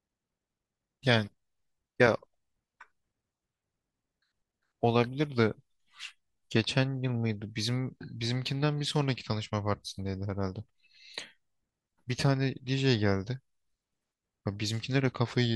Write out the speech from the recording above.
Yani ya olabilir de geçen yıl mıydı? Bizim bizimkinden bir sonraki tanışma partisindeydi herhalde. Bir tane DJ geldi. Ya Bizimkilere kafayı